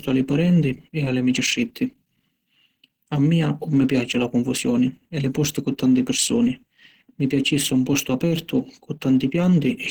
a li parenti e li amici stritti. A mia ‘un mi piaci la confusioni e li posti cu tanti pirsuni. Mi piacissi un postu apertu, cu tanti pianti e